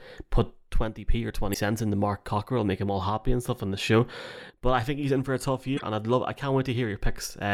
put 20p or 20 cents into Mark Cockrell, make him all happy and stuff on the show. But I think he's in for a tough year, and I'd love. I can't wait to hear your picks.